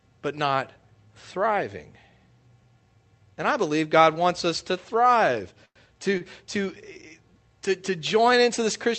but not thriving. And I believe God wants us to thrive, to, to, to, to join into this Christian